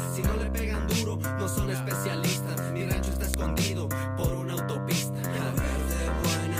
Si no le pegan duro, no son especialistas